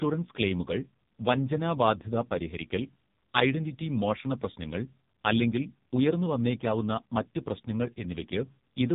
insurance ക്ലെയിമുകൾ, വഞ്ചന ബാധ്യത പരിഹരിക്കൽ, ഐഡൻ്റിറ്റി മോഷണ പ്രശ്നങ്ങൾ, അല്ലെങ്കിൽ ഉയർന്നുവന്നേക്കാവുന്ന മറ്റ് പ്രശ്നങ്ങൾ എന്നിവയ്ക്ക് ഇത്